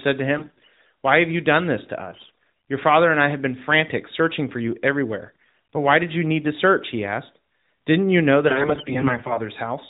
said to him, why have you done this to us? Your father and I have been frantic, searching for you everywhere. But why did you need to search? He asked. Didn't you know that I must be in my father's house?